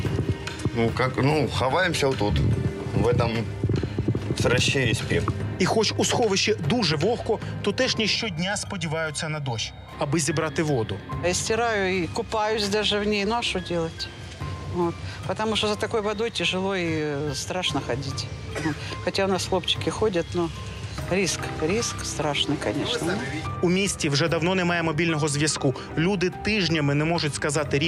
Ну, як, ну, ховаємося отут в этом сращі і спів. І, хоч у сховищі дуже вогко, тутешні щодня сподіваються на дощ, аби зібрати воду. Я стираю і купаюсь даже в ній. Ну а що делать? Вот. Потому что за такою водою тяжело і е, страшно ходити. Хоча Хотя у нас хлопчики ходять, але ну, риск, риск страшный, конечно. У місті вже давно немає мобільного зв'язку. Люди тижнями не можуть сказати